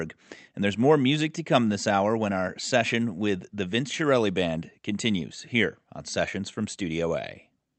And there's more music to come this hour when our session with the Vince Shirelli Band continues here on Sessions from Studio A.